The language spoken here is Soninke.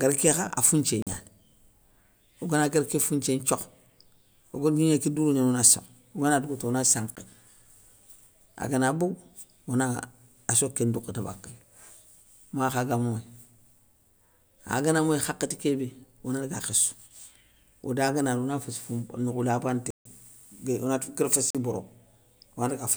Gara kékha afounthié gnani, ogana gara ké founthié nthiokho, ogar gnigné ké douro gna ona samp oganadougouta ona saankhéy, agana bogou, ona a soké ndougouta bakéy, makha ga moyi, agana moyi hakhéti kébé, ona daga khéssou, odaga na ri ona féssi fomp, nokhou labanté gué onati guér féssi boro, ona daga